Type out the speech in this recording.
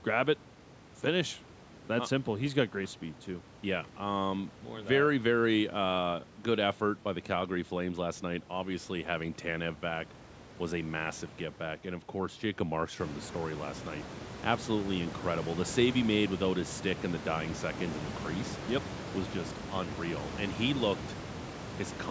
grab it, finish. That's uh, simple. He's got great speed too. Yeah. Um very very uh good effort by the Calgary Flames last night. Obviously having Tanev back was a massive get back and of course Jacob Markstrom the story last night. Absolutely incredible. The save he made without his stick in the dying seconds in the crease. Yep. was just unreal and he looked as